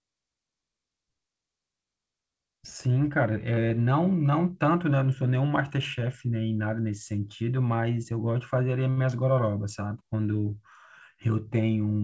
Sim, cara. É, não, não tanto, né? Eu não sou nenhum MasterChef nem nada nesse sentido, mas eu gosto de fazer ali as minhas gororobas, sabe? Quando eu tenho